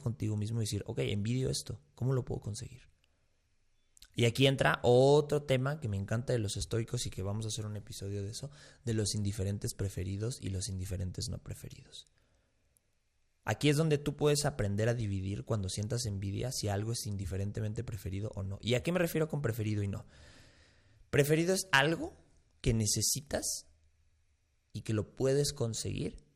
contigo mismo y decir, ok, envidio esto, ¿cómo lo puedo conseguir? Y aquí entra otro tema que me encanta de los estoicos y que vamos a hacer un episodio de eso, de los indiferentes preferidos y los indiferentes no preferidos. Aquí es donde tú puedes aprender a dividir cuando sientas envidia si algo es indiferentemente preferido o no. ¿Y a qué me refiero con preferido y no? Preferido es algo que necesitas y que lo puedes conseguir